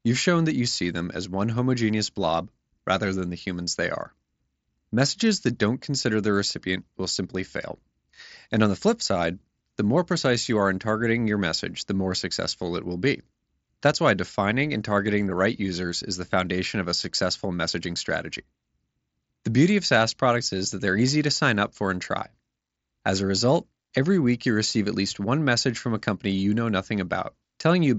You've shown that you see them as one homogeneous blob rather than the humans they are. Messages that don't consider the recipient will simply fail. And on the flip side, the more precise you are in targeting your message, the more successful it will be. That's why defining and targeting the right users is the foundation of a successful messaging strategy. The beauty of SaaS products is that they're easy to sign up for and try. As a result, every week you receive at least one message from a company you know nothing about, telling you